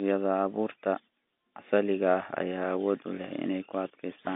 Dalagyada abuurka asaliga ah ayaa awood u leh inay u adkeystaan